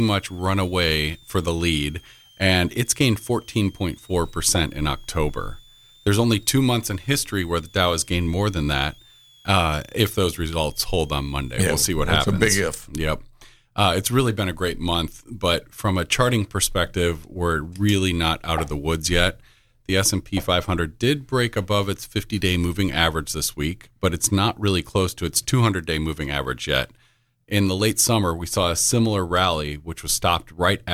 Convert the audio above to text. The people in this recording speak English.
much run away for the lead and it's gained 14.4% in October. There's only 2 months in history where the Dow has gained more than that, uh, if those results hold on Monday. Yeah, we'll see what happens. It's a big if. Yep. Uh, it's really been a great month, but from a charting perspective, we're really not out of the woods yet. The S&P 500 did break above its 50-day moving average this week, but it's not really close to its 200-day moving average yet. In the late summer, we saw a similar rally, which was stopped right